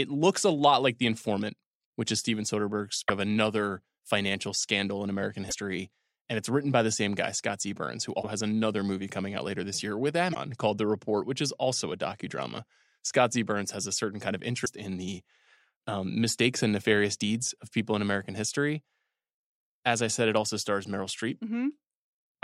it looks a lot like The Informant, which is Steven Soderbergh's of another financial scandal in American history. And it's written by the same guy, Scott Z. Burns, who also has another movie coming out later this year with Amazon called The Report, which is also a docudrama. Scott Z. Burns has a certain kind of interest in the um, mistakes and nefarious deeds of people in American history as I said, it also stars Meryl Streep. Mm-hmm.